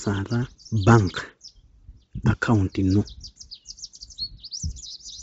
aata bank account ino.